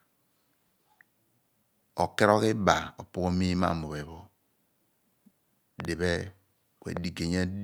okerogh iba opughol rimiim mo amuphe pho diphe ku adigeeny adio